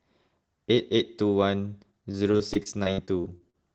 eight eight two one zero six nine two